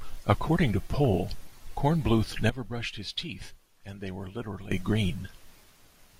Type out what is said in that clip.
According to Pohl, Kornbluth never brushed his teeth, and they were literally green.